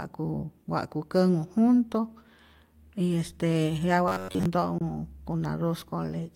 wa'ku wa'ku känhu junto y este ya wa'ktyä nto'nhu con arroz con leche.